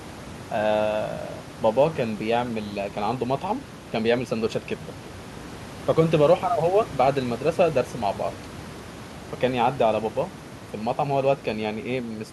آه باباه كان بيعمل كان عنده مطعم كان بيعمل سندوتشات كبده فكنت بروح انا وهو بعد المدرسه درس مع بعض فكان يعدي على باباه في المطعم هو الوقت كان يعني ايه مستواه